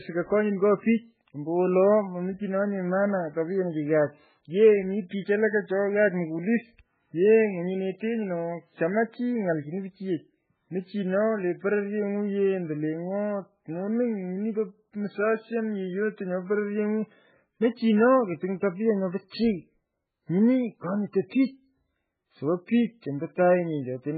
kisikegh konyut ng’o pich. ombowolo momichinonye monaa tapyenichi ghaach. Vee mi pich cho ghaach mukwolis. yee ng’unyinetenyi noo chumu chi ng’al chini pichiyech. michino lee pororyeng’u yee ando lee ng’o monung nyini po msasian yeyote nyopo pororyeny’u. michinoo kutiny tapya nyo pichiy. nyini konyutogh pich ksuwa pich ombo tayunyi cho tenin